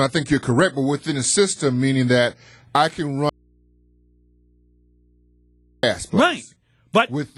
I think you're correct, but within the system, meaning that I can run pass plays. Right. But within